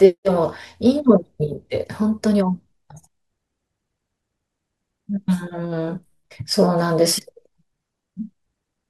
てもいいのにって、本当に思うん、そうなんです。